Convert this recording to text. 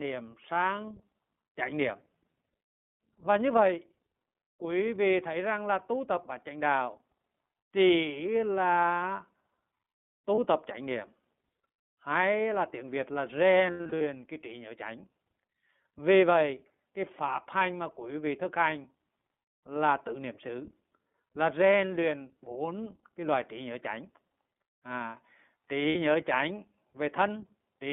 niệm sang chánh niệm và như vậy quý vị thấy rằng là tu tập bát chánh đạo chỉ là tu tập chánh niệm hay là tiếng Việt là rèn luyện cái trí nhớ chánh. Vì vậy, cái pháp hành mà quý vị thực hành là tự niệm xứ là rèn luyện bốn cái loại trí nhớ chánh à, trí nhớ chánh về thân trí